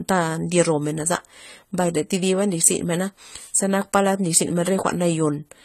ta ndye romenaza mbay de thi diba nlirzynmen zenak palad nlirzynmen re jwa'n nayon